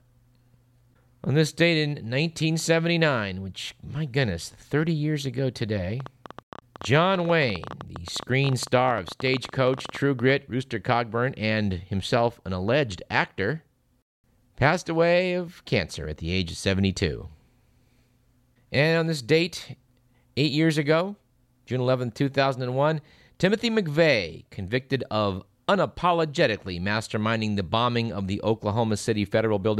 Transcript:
On this date in 1979, which, my goodness, 30 years ago today, John Wayne, the screen star of Stagecoach, True Grit, Rooster Cogburn, and himself an alleged actor, passed away of cancer at the age of 72. And on this date, eight years ago, June 11, 2001, Timothy McVeigh, convicted of unapologetically masterminding the bombing of the Oklahoma City Federal Building